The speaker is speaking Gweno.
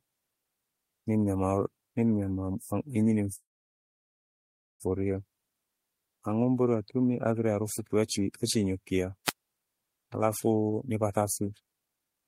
ni myama ni myama inyi nimfurie. Ang'u mburi wakiumi aghire harufu tuachi tuchiinukia, halafu niwathafi